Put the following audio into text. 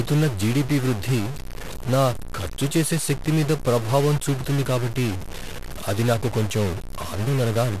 తగ్గుతున్న జిడిపి వృద్ధి నా ఖర్చు చేసే శక్తి మీద ప్రభావం చూపుతుంది కాబట్టి అది నాకు కొంచెం ఆందోళనగా